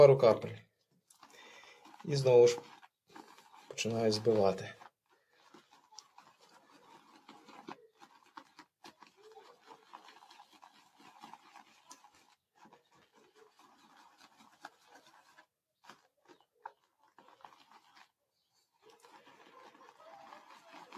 пару капель. І знову ж починаю збивати.